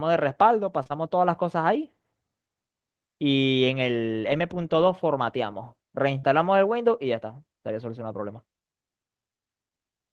de respaldo, pasamos todas las cosas ahí, y en el M punto dos formateamos, reinstalamos el Windows y ya está, estaría solucionado el problema.